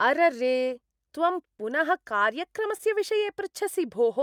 अररे! त्वं पुनः कार्यक्रमस्य विषये पृच्छसि भोः!